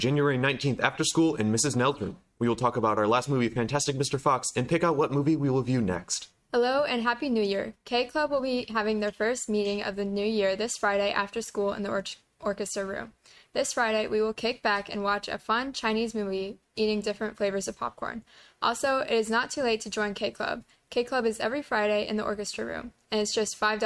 January 19th, after school in Mrs. Neldrum. We will talk about our last movie, Fantastic Mr. Fox, and pick out what movie we will view next. Hello and Happy New Year. K Club will be having their first meeting of the new year this Friday after school in the or- orchestra room. This Friday, we will kick back and watch a fun Chinese movie eating different flavors of popcorn. Also, it is not too late to join K Club. K Club is every Friday in the orchestra room, and it's just $5